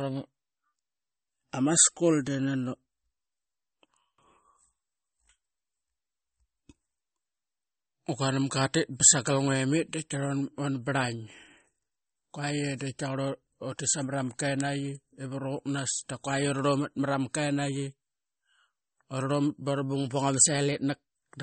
prama a school de nani guanamga qatit ba sangal ngua imit da qa tiaqarl ura brlaing da kua de qaitaqarl utit samarama kenaiqi ip uruquknas, dura rlumat marama kenaiqi urarlumat bura bungbung ama selitnak, da